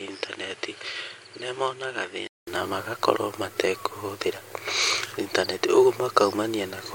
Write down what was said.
intaneti, nĩ monaga thĩna na magakorwo metekũhũthĩra intaneti. Ũguo makaumania na